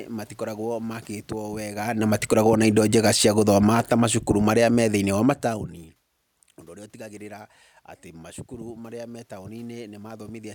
matikoragwo maakĩtwo wega na matikoragwo na indo njega cia gũthoma ta macukuru maria me thĩiniĩ wa ma taũni, ũndũ ũrĩa ũtigagĩrĩra macukuru marĩa marĩ taũni-inĩ nĩmathomithia